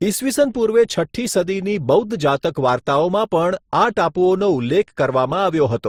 ઈસવીસન પૂર્વે છઠ્ઠી સદીની બૌદ્ધ જાતક વાર્તાઓમાં પણ આ ટાપુઓનો ઉલ્લેખ કરવામાં આવ્યો હતો.